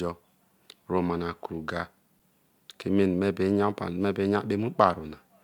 jo re oma na kru ga, keme ene be ekpano me be nya kpe kparo na